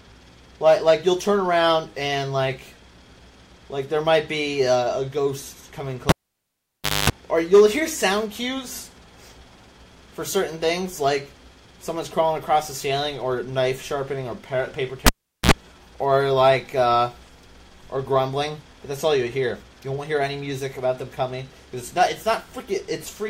Like like you'll turn around and like like there might be a ghost coming closer or you'll hear sound cues for certain things, like someone's crawling across the ceiling, or knife sharpening, or paper or like, uh, or grumbling. But that's all you hear. You won't hear any music about them coming. It's not. It's not freaking. It's